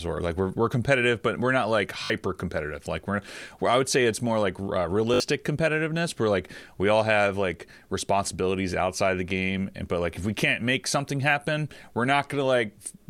Resort. Like we're we're competitive, but we're not like hyper competitive. Like we're, we're, I would say it's more like uh, realistic competitiveness. We're like we all have like responsibilities outside the game, and but like if we can't make something happen, we're not gonna like